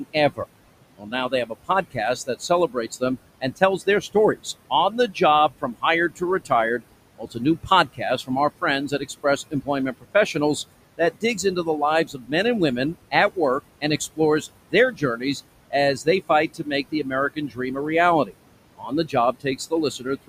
ever. Well, now they have a podcast that celebrates them and tells their stories on the job from hired to retired well, it's a new podcast from our friends at Express Employment Professionals that digs into the lives of men and women at work and explores their journeys as they fight to make the American dream a reality. On the Job takes the listener through